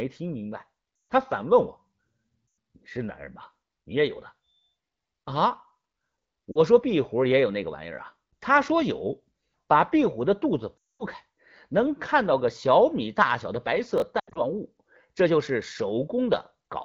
听明白，他反问我：“你是男人吧？你也有的？”啊，我说壁虎也有那个玩意儿啊。他说有，把壁虎的肚子剖开，能看到个小米大小的白色蛋状物，这就是手工的